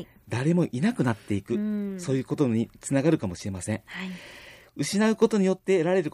い、誰もいなくなっていく、うん、そういうことにつながるかもしれません、はい、失うことによって得られる